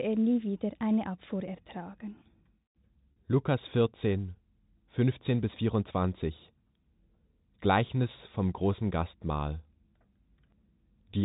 er nie wieder eine Abfuhr ertragen. Lukas 14, 15 bis 24 Gleichnis vom großen Gastmahl Die